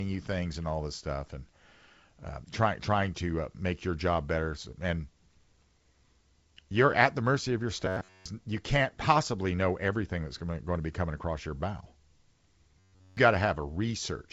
you things and all this stuff, and uh, trying trying to uh, make your job better. And you're at the mercy of your staff because you can't possibly know everything that's going to be coming across your bow. You've got to have a research